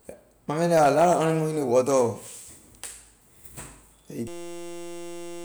My man there are lot of animal in ley water ho you